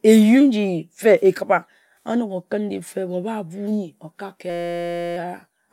Eyue nji-fee ekip-ba onok oye ghi nyi o-bu-e okak ka